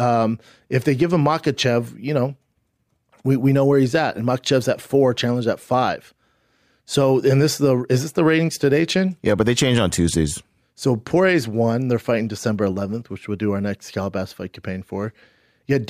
um, if they give him Makhachev, you know, we, we know where he's at. And Makhachev's at four, challenge at five. So, and this is the is this the ratings today, Chin? Yeah, but they change on Tuesdays. So Poirier's won. They're fighting December 11th, which we'll do our next Calabasas fight companion for. Yeah,